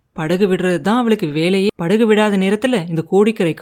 படகு விடுறது தான் அவளுக்கு வேலையே படகு விடாத நேரத்தில் இந்த கோடிக்கரை